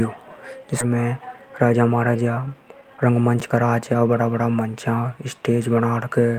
जावे। राजा महाराजा रंग मंच करा चा।